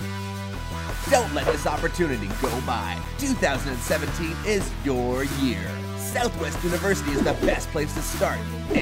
Don't let this opportunity go by. 2017 is your year. Southwest University is the best place to start